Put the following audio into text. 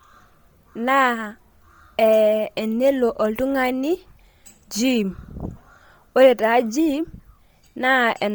naa ee enelo oltung'ani gym. Ore taa gym naa